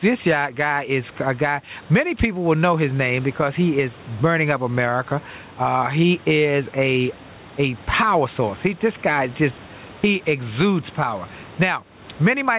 this guy is a guy. Many people will know his name because he is burning up America. Uh, he is a a power source. He this guy just he exudes power. Now many might